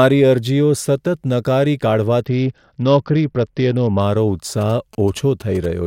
મારી અરજીઓ સતત નકારી કાઢવાથી નોકરી પ્રત્યેનો મારો ઉત્સાહ ઓછો થઈ રહ્યો